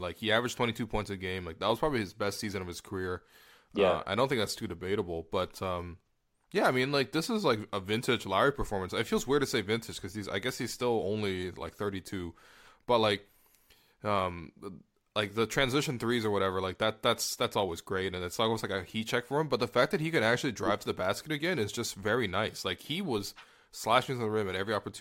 like he averaged 22 points a game. Like that was probably his best season of his career. Uh, yeah, uh, I don't think that's too debatable. But um, yeah, I mean like this is like a vintage Lowry performance. It feels weird to say vintage because he's I guess he's still only like 32, but like um like the transition threes or whatever, like that that's that's always great and it's almost like a heat check for him. But the fact that he can actually drive to the basket again is just very nice. Like he was slashing to the rim at every